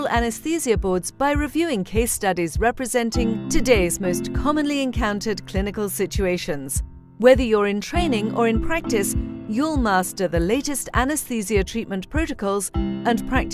Anesthesia Boards by reviewing case studies representing today's most commonly encountered clinical situations. Whether you're in training or in practice, you'll master the latest anesthesia treatment protocols and practice